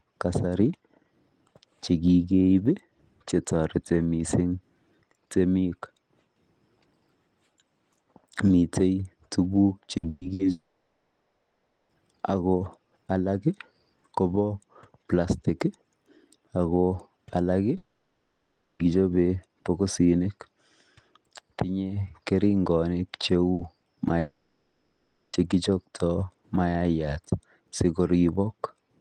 kasari chekikeib chetoreti temik. mitei tuguk chekikechop ako alak kobo plastic ako alk kikichobe bokisinik. Tinyei keringonik heu chekichokto mayaiyat sikoribok.